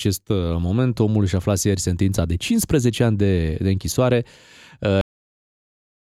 acest moment. Omul și-a aflat ieri sentința de 15 ani de, de închisoare. Uh,